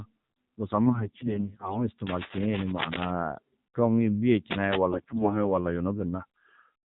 busamma ha čîde ni aũ istaamalčini ni maana-ã čoŋi bîe činai walla čumohi walla yunu gunna